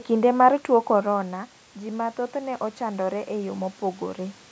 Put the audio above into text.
kinde mar tuo korona, ji mathoth ne ochandore e yore mopogore.